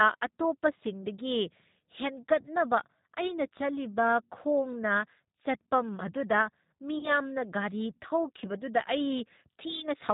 ꯑꯇꯣꯞꯄꯁꯤꯡꯗꯒꯤ ꯍꯦꯟꯒꯠꯅꯕ, ꯑꯩꯅ ꯆꯠꯂꯤꯕ ꯈꯣꯡꯅ ꯆꯠꯄꯝ ꯑꯗꯨꯗ ꯃꯤꯌꯥꯝꯅ ꯒꯥꯔꯤ ꯊꯧꯈꯤꯕꯗꯨꯗ ꯑꯩ ꯊꯤꯅ